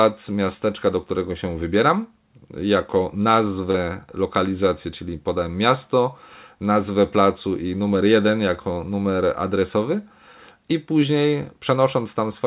plac miasteczka, do którego się wybieram, jako nazwę lokalizacji, czyli podałem miasto, nazwę placu i numer jeden jako numer adresowy i później przenosząc tam